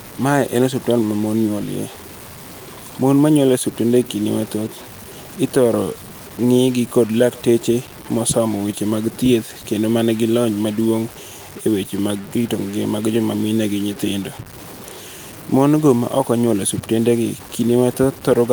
Mae en osiptal ma mon nyuolie. Mon manyuol e osiptende kinde mathoth, ithoro ng'igi kod lakteche mosomo weche mag thieth kendo man gi lony maduong' eweche mag rito ngima gi joma mine gi nyithindo. Mon go maok onyuol e osiptendegi kinde mathoth thoro